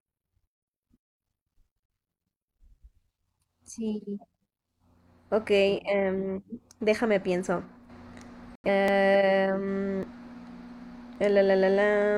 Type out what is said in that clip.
Sí. Ok, em, déjame pienso. Em, la, la, la, la,